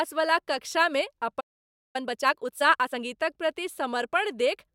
अभ्यासवला कक्षामे अपन बच्चाक उत्साह आ सङ्गीतक प्रति समर्पण देखि